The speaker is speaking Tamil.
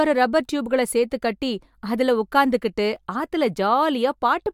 ரப்பர் ட்யூப்கள சேர்த்து கட்டி, அதுல உக்காந்துகிட்டு, ஆத்துல ஜாலியா பாட்டு